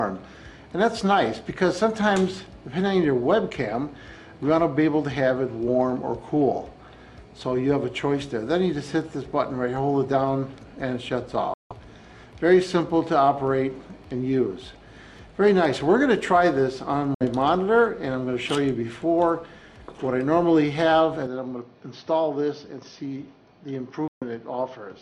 And that's nice because sometimes, depending on your webcam, you want to be able to have it warm or cool. So you have a choice there. Then you just hit this button right, here, hold it down, and it shuts off. Very simple to operate and use. Very nice. We're going to try this on monitor, and I'm going to show you before what I normally have, and then I'm going to install this and see the improvement it offers.